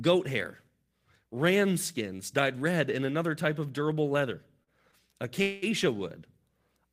goat hair, ram skins dyed red and another type of durable leather, acacia wood,